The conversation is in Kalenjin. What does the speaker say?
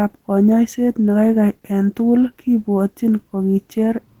konyoiset nekaikai en tugul kibwotyin kokicher